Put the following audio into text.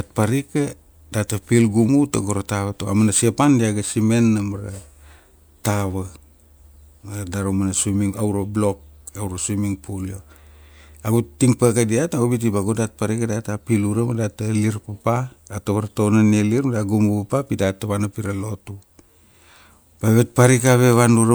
parika data pil gumu tago ra tava. Tago auana Siapan dia ga simen nam ra tava. Ma dar ra mana swiming, auro block, aura swimming pool. Iau ga ting pa ka diat iau biti ba go dat parika data pil urama data alir papa, data vartovo na nialir ma da gumu papa data vana pira lotu. Ba avet parika ave vanaurama